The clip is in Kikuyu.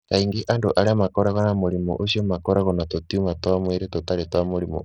Kaingĩ andũ arĩa makoragwo na mũrimũ ũcio makoragwo na tũtumor twa mwĩrĩ tũtarĩ twa mũrimũ